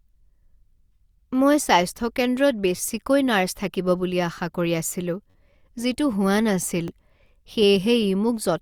মই স্বাস্থ্য কেন্দ্ৰত বেছিকৈ নাৰ্ছ থাকিব বুলি আশা কৰি আছিলো যিটো হোৱা নাছিল, সেয়েহে ই মোক